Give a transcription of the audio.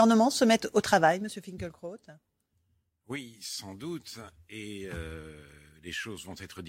gouvernement se mette au travail, monsieur Finkielkraut Oui, sans doute. Et euh, les choses vont être